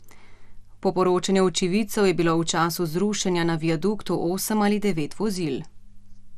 Po poročanju očividcev je bilo v času zrušenja na viaduktu osem ali devet vozil.